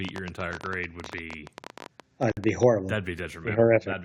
your entire grade would be I'd be horrible. That'd be detrimental. Be That'd